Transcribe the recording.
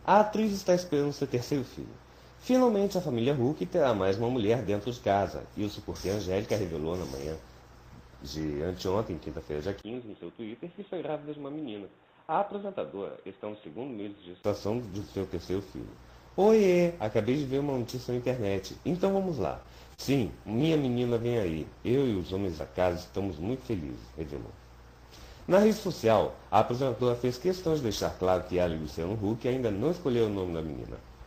A atriz está esperando seu terceiro filho. Finalmente, a família Hulk terá mais uma mulher dentro de casa. Isso porque Angélica revelou na manhã de anteontem, quinta-feira, dia 15, em seu Twitter, que está grávida de uma menina. A apresentadora está no segundo mês de gestação de seu terceiro filho. Oiê, acabei de ver uma notícia na internet. Então vamos lá. Sim, minha menina vem aí. Eu e os homens da casa estamos muito felizes, revelou. Na rede social, a apresentadora fez questão de deixar claro que ela e Luciano Huck ainda não escolheram o nome da menina.